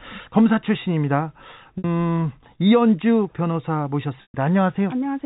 검사 출신입니다. 음, 이연주 변호사 모셨습니다. 안녕하세요. 안녕하세요.